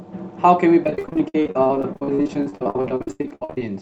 how can we better communicate our positions to our domestic audience